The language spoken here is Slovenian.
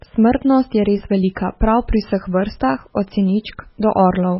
Smrtnost je res velika prav pri vseh vrstah, od siničk do orlov.